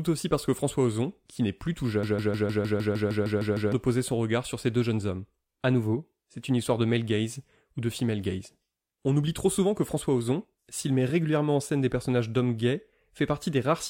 aussi parce que François Ozon, qui n'est plus tout jeune, de poser son regard sur ces deux jeunes hommes. À nouveau, c'est une histoire de male gaze ou de female gaze. On oublie trop souvent que François Ozon, s'il met régulièrement en scène des personnages d'hommes gays, fait partie des rares